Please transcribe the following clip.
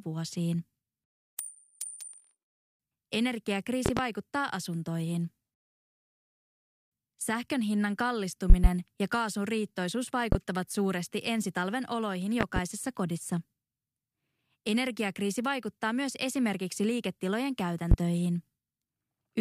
vuosiin. Energiakriisi vaikuttaa asuntoihin. Sähkön hinnan kallistuminen ja kaasun riittoisuus vaikuttavat suuresti ensi talven oloihin jokaisessa kodissa. Energiakriisi vaikuttaa myös esimerkiksi liiketilojen käytäntöihin.